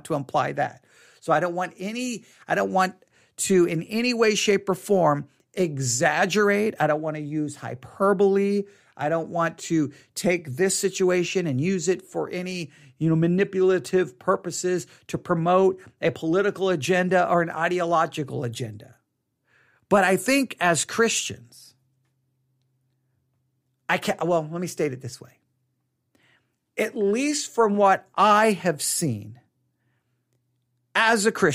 to imply that. So I don't want any, I don't want to in any way, shape, or form exaggerate. I don't want to use hyperbole. I don't want to take this situation and use it for any, you know, manipulative purposes to promote a political agenda or an ideological agenda. But I think as Christians, I can't, well, let me state it this way. At least from what I have seen as a